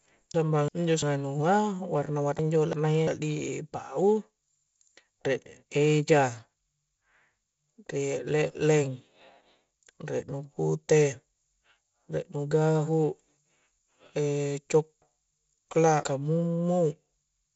Injo samang anua warna-warnayya injo la di pau riek eja riek lekleng, riek nu pute riek nu gahu cokla', kamummu